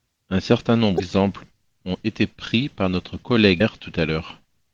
Un certain nombre d’exemples ont été pris par notre collègue Gagnaire tout à l’heure.